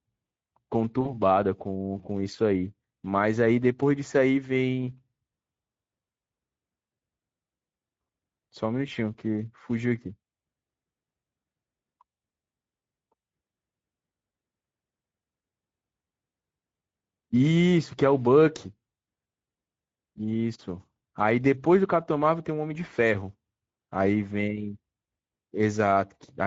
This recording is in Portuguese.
conturbada com, com isso aí. Mas aí depois disso aí vem. Só um minutinho, que fugiu aqui. Isso, que é o Buck. Isso. Aí depois do Capitão Marvel tem um Homem de Ferro. Aí vem. Exato.